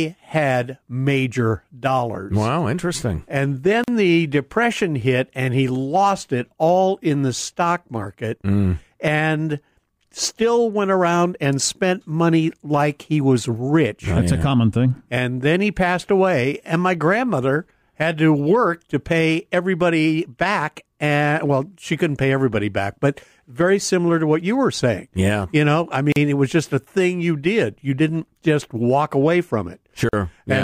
had major dollars. Wow, interesting. And then the depression hit and he lost it all in the stock market mm. and still went around and spent money like he was rich. That's yeah. a common thing. And then he passed away and my grandmother had to work to pay everybody back and well, she couldn't pay everybody back, but very similar to what you were saying. Yeah. You know, I mean, it was just a thing you did. You didn't just walk away from it. Sure. Yeah.